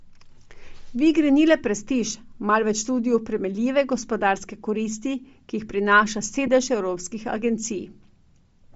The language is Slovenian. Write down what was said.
V igri ni le prestiž, marveč tudi oprijemljive gospodarske koristi, ki jih prinaša sedež evropskih agencij.